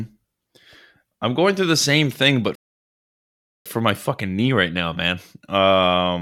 I'm going through the same thing, but for my fucking knee right now, man. Um,